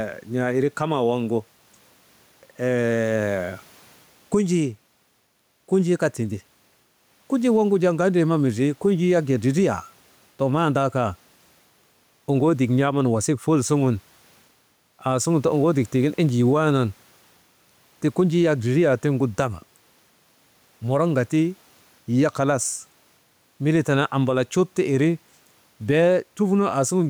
«hesitation» kunjii kaa tindi, kunjii waagunu jaa, ŋandri ma mindri kunjii yak jaa dridriyaa tomandaa kaa oŋoodik n̰aaman wasik fulsuŋun ti oŋoodik tiigin enjii waanan ti kunjii yak dridriyaa tiŋgu daŋa moroŋati hilya halas miliii tenen ambalacut ti iri bee trufunun aasuŋ